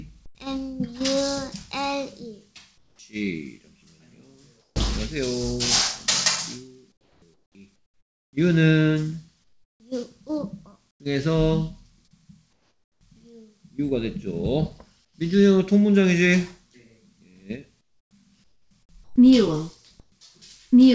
M U L E 그렇지. 잠시만요. 안녕하세요. U L E U는 중에서 유가 됐죠. 민준이 형 통문장이지? 네. mule, 예.